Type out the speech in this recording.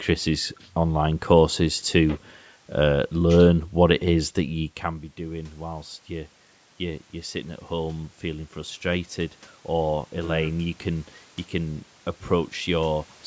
Chris's online courses to uh, learn what it is that you can be doing whilst you you you're sitting at home feeling frustrated. Or mm-hmm. Elaine, you can you can approach your